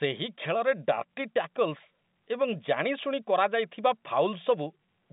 ସେହି ଖେଳରେ dirty tackles ଏବଂ ଜାଣିଶୁଣି କରାଯାଇଥିବା ଫାଉଲ୍ ସବୁ